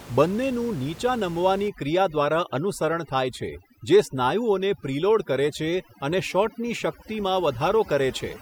બંનેનું નીચા નમવાની ક્રિયા દ્વારા અનુસરણ થાય છે જે સ્નાયુઓને પ્રીલોડ કરે છે અને શોટની શક્તિમાં વધારો કરે છે.